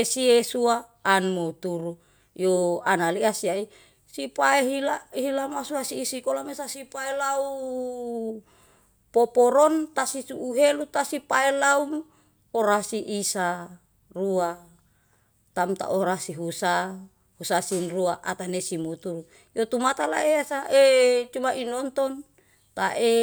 ewehsie sua anmuturu. Yo alnalea see sipaehila hilama lua isikola mesa si palauuu poporon tasisu uhelu tasipal lau orah siihsa rua, tamta ora si husha, husha sin rua ata nesimurtu tutumata lae sae cuma inonton tae